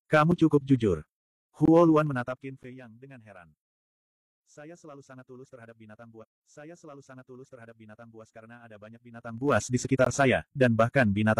Kamu cukup jujur. Huo Luan menatap Qin Fei Yang dengan heran. Saya selalu sangat tulus terhadap binatang buas karena ada banyak binatang buas di sekitar saya, dan bahkan binatang